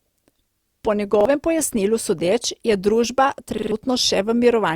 Po njegovem pojasnilu sodeč, je družba trenutno še v mirovanju.